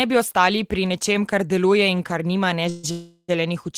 bi ostali pri nečem, kar deluje in kar nima neželenih